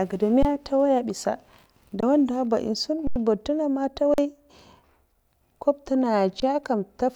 egeda man nte nwaiya bi sa ndaw'ndawa ba eh sunbi gal ntenga nta nwoya kwoba ntenga adzebi